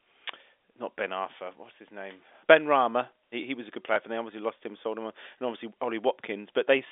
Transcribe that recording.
not Ben Arthur. What's his name? Benrahma. He, he, was a good player for them. obviously lost him, sold him, and obviously Ollie Watkins. But they